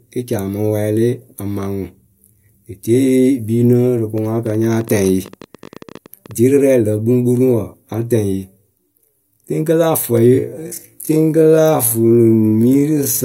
e ci a mɨ wɛɛlɩ a maŋ ŋwʊ. Etieye yɨ kpii nɨ rɨ kɨŋwaakǝ nyáa tɛŋ yɩ Dierɨ rɛ lǝ kpuŋkpuruŋ wɔɔ, áa tɛŋ yǝ. Teŋkɨlaafʊɩ, teŋkɨlaaʊnimirɨ